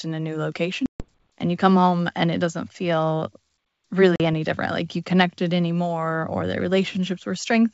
in a new location and you come home and it doesn't feel really any different. Like you connected anymore or the relationships were strengthened.